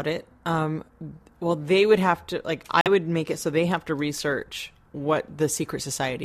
it, um, well, they would have to, like, I would make it so they have to research what the secret society